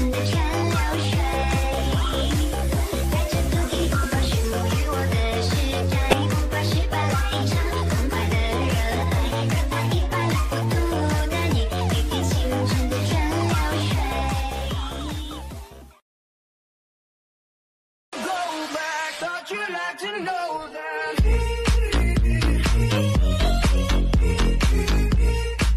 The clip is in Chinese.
的蒸馏水。在这独一无二属于我的时代，不失败来一场痛快的热爱。一百零五度的你，滴滴清纯的蒸馏水。